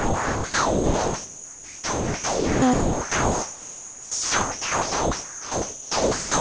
ciyaarayaa